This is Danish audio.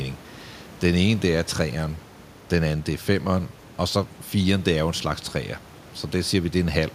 mening. Den ene, det er træeren, den anden, det er femeren, og så firen, det er jo en slags træer. Så det siger vi, det er en halv,